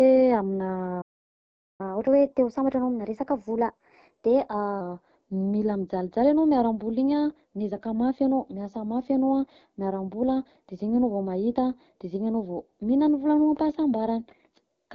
aminà ohatra hoe te ho sambatra anao aminà resaka vola, de mila mijaliljaly anao miarambola, miezaka mafy anao, miasa mafy anao miarambola, de zegny anao vao mahita, de zegny anao vao magnany vola am-pahasambarana